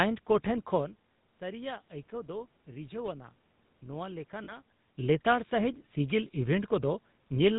Client ᱠᱚ ᱴᱷᱮᱱ ᱠᱷᱚᱱ ᱥᱟᱹᱨᱤᱭᱟᱜ ᱟᱹᱭᱠᱟᱹᱣ ᱫᱚ ᱨᱤᱡᱷᱟᱹᱣᱟᱱᱟᱜ ᱾ ᱱᱚᱶᱟ ᱞᱮᱠᱟᱱᱟᱜ ᱞᱮᱛᱟᱲ ᱥᱟᱹᱦᱤᱡ ᱥᱤᱜᱤᱞ ᱤᱵᱷᱮᱱᱴ ᱠᱚᱫᱚ ᱧᱮᱞ